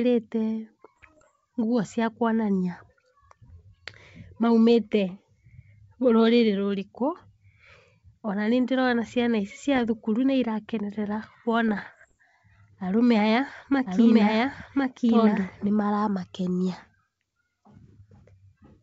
mekĩrĩte nguo cia kuonania maũmĩte rũrĩrĩ rũrĩkũ, ona niĩ nĩ ndĩrona ciana ici cia thukuru nĩirakenerera kuona arũme aya makĩina tondũ nĩ maramakenia.